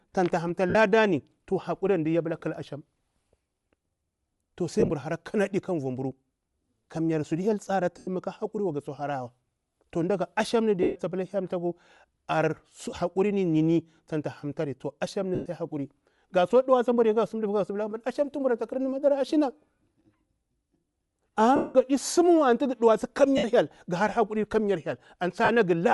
tamta hamta laɗani hakuri antu mda yabila akita asham toh sai mbur hara kanaɗi ka vumburu kamya sutu hyel tsarata mah ka hakuri wa ga tsuktu harawa to ashamni sai hakuri kamya ga tsuktu ɗuwasi kara sum susum kara pila asham ni natu mburu kwani mummuri mara amma gadi sum wa ga ɗuwasi kamya hyel antu tsa naga ladar